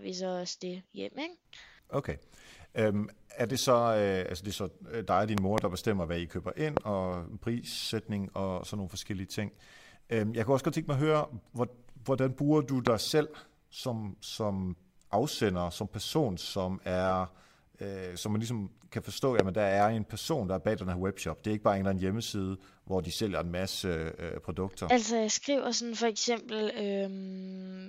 vi så også det hjem, ikke? Okay. Øhm, er det så, øh, altså det er så øh, dig og din mor, der bestemmer, hvad I køber ind, og prissætning og sådan nogle forskellige ting. Øhm, jeg kunne også godt tænke mig at høre, hvordan bruger du dig selv som, som afsender, som person, som er øh, så man ligesom kan forstå, at der er en person, der er bag den her webshop. Det er ikke bare en eller anden hjemmeside, hvor de sælger en masse øh, øh produkter. Altså jeg skriver sådan for eksempel, øh,